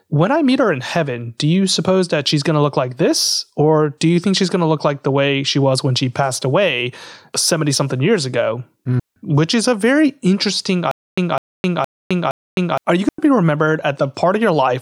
when I meet her in heaven, do you suppose that she's going to look like this? Or do you think she's going to look like the way she was when she passed away 70 something years ago? Mm. Which is a very interesting are you going to be remembered at the part of your life